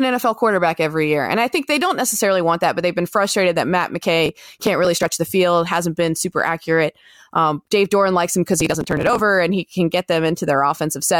an NFL quarterback every year. And I think they don't necessarily want that, but they've been frustrated that Matt McKay can't really stretch the field, hasn't been super accurate. Um, Dave Doeren likes him because he doesn't turn it over and he can get them into their offensive sets